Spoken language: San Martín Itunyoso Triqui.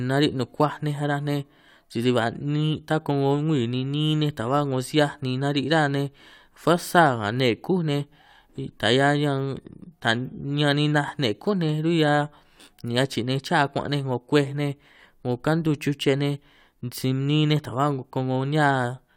nariꞌ nukuaj nej araj nej sisi ba niꞌin ta koꞌngo ngwii ni niin nej ta ba ꞌngo si ꞌhiaj ni nariꞌ ra nej fuersa nga nne kú nej, ta ꞌhia ñan ta ninaj nne kú nej ruꞌhia ni achiꞌi akuanꞌ nej, ꞌngo kwej cha nej ꞌngo kantu chuche nej siꞌnin nej, ta ba ꞌngo nihia